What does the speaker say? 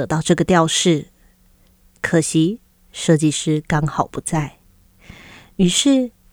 到这个吊饰。可惜设计师刚好不在，于是。